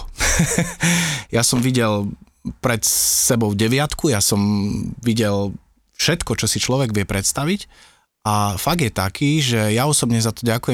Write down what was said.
ja som videl pred sebou deviatku, ja som videl všetko, čo si človek vie predstaviť a fakt je taký, že ja osobne za to ďakujem